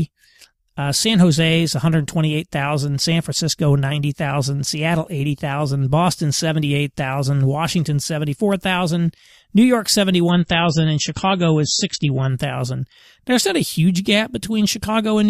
uh, San Jose is 128,000, San Francisco 90,000, Seattle 80,000, Boston 78,000, Washington 74,000, New York 71,000, and Chicago is 61,000. There's not a huge gap between Chicago and